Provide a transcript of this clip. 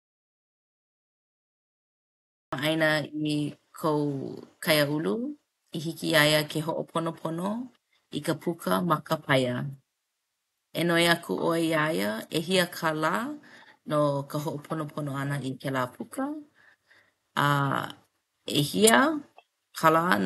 kamaʻaina i kou kaiāulu i hiki iā ia ke hoʻoponopono i ka puka ma ka paia. E noi aku ʻoe iā ia ʻehia kālā no ka hoʻoponopono ʻana i kēlā puka a ʻehia kālā